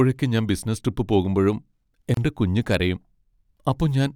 ഞാൻ business trip പോകുമ്പഴും എന്റെ കുഞ്ഞു കരയും, അപ്പൊ ഞാൻ